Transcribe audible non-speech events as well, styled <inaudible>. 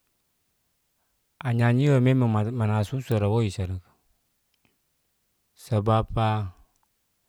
anyi-anyi'wa memang <unintelligible> mana susa'ra woi sa loka, sebab'a